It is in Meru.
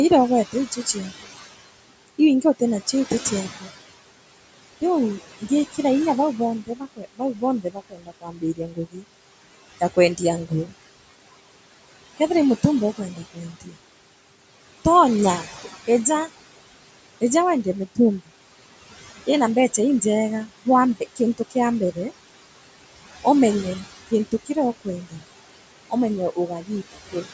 iria ugweete ichio chiaku, ii ingi utinacio ii ti chiaku. Riu ngiikira inya bau bonthe bakwe bau bonthe bakwenda kwambiria ngugi ya kwendia nguu. Kethira ii mutumba ukwenda kwendia tonya ku inja, ija wendie mitumba inaa mbecha injeega bwaambe gintu kia mbete, amenye gintu kiria ukwonda umenye ugagiita kuu uu